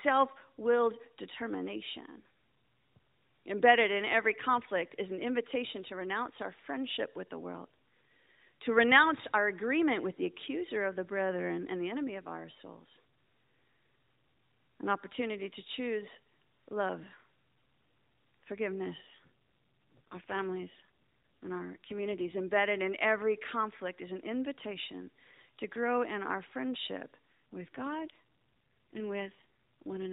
self willed determination. Embedded in every conflict is an invitation to renounce our friendship with the world, to renounce our agreement with the accuser of the brethren and the enemy of our souls. An opportunity to choose love, forgiveness, our families, and our communities. Embedded in every conflict is an invitation to grow in our friendship with God and with one